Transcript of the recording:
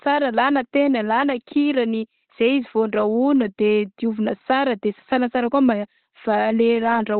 sara alana taigny alagna kirany zay izy vao andrahona de diovina sara de sasana sara fa le raha